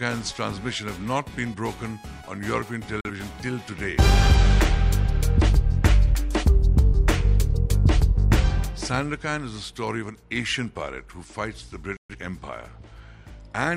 transmission have not been broken on European television till today. Sandokan is a story of an Asian pirate who fights the British Empire and